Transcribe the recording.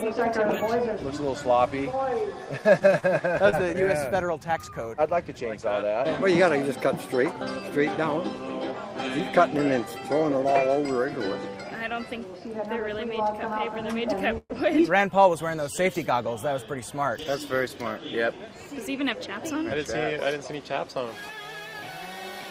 cruising through too much. Looks a little sloppy. That's the U.S. Yeah. federal tax code. I'd like to chainsaw that. Well, you gotta just cut straight, straight down. He's cutting it and throwing it all over everywhere. I don't think they're really made to cut paper, they're made to cut wood. Rand Paul was wearing those safety goggles. That was pretty smart. That's very smart, yep. Does he even have chaps on? I didn't see, I didn't see any chaps on him.